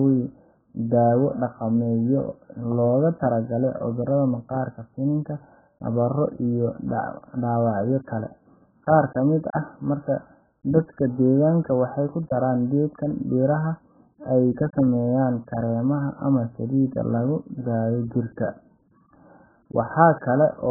daawo dhaqameedyo loogu talagalay cudurrada maqaarka, finan, nabro, iyo dhaawacyo kale. Qaar ka mid ah dadka deegaanka waxay ku daraan geedkan dhiraha ay ka sameeyaan kareemada ama saliidaha lagu dhayo jirka. Waxaa kale